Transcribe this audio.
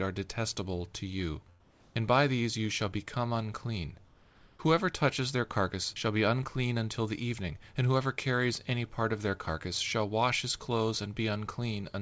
are detestable to you, and by these you shall become unclean. Whoever touches their carcass shall be unclean until the evening, and whoever carries any part of their carcass shall wash his clothes and be unclean